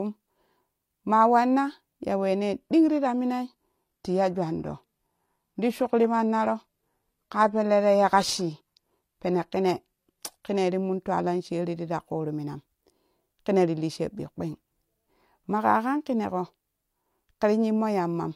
maa wanna ya wene ɗing tiro minai tiya jwan do ti suki ti maunaro ƙa pelle te yeka shii pene kene kenen ti min twala sherii tira kur minam kene ti li shebbi kping maƙa kan kineƙo keri yimmo yamma